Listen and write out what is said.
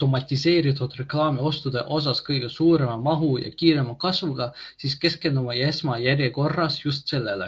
automatiseeritud reklaamiostude osas kõige suurema mahu ja kiirema kasvuga, siis keskendume esmajärjekorras just sellele.